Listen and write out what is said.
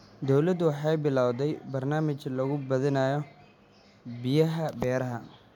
Dawladdu waxay bilawday barnaamij lagu badbaadinayo biyaha beeraha.